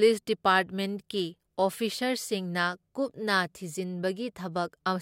police ꯗꯤꯄꯥꯔꯠꯃꯦꯟꯠꯀꯤ ꯑꯣꯐꯤꯁꯔꯁꯤꯡꯅ ꯀꯨꯞꯅ ꯊꯤꯖꯤꯟꯕꯒꯤ ꯊꯕꯛ